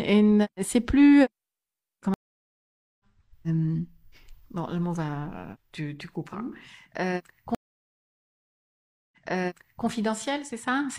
une, c'est plus... Comment hum, Bon, le mot va... Tu, euh, tu hein. euh, confidentiel, c'est ça C'est